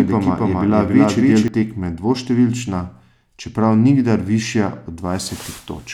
med ekipama je bila večji del tekme dvoštevilčna, čeprav nikdar višja od dvajsetih točk.